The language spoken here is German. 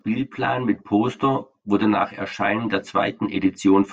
Spielplan mit Poster wurde nach Erscheinen der zweiten Edition